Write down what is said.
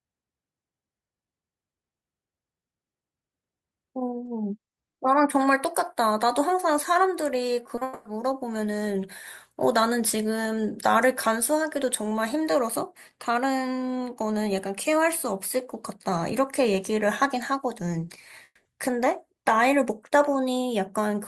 오, 나랑 정말 똑같다. 나도 항상 사람들이 그런 물어보면은, 어, 나는 지금 나를 간수하기도 정말 힘들어서 다른 거는 약간 케어할 수 없을 것 같다. 이렇게 얘기를 하긴 하거든. 근데 나이를 먹다 보니 약간